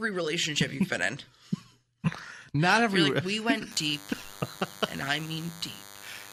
relationship you've been in. Not every. Like, we went deep, and I mean deep